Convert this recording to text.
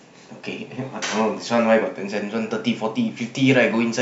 okay eh what this one where got ten cent this one thirty forty fifty right go